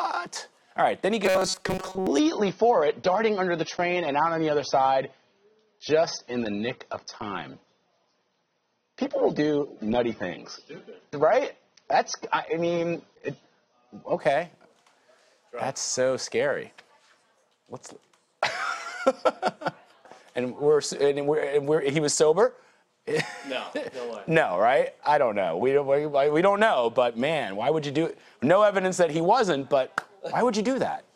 What? All right, then he goes completely for it, darting under the train and out on the other side, just in the nick of time. People will do nutty things. Stupid right? That's, I mean, it, okay. That's so scary. What's, and we're, and we're, and we're, he was sober? no, no way. No, right? I don't know. We don't, we, we don't know, but man, why would you do it? No evidence that he wasn't, but why would you do that?